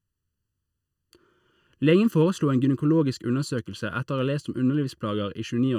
Legen foreslo en gynekologisk undersøkelse etter å ha lest om underlivsplager i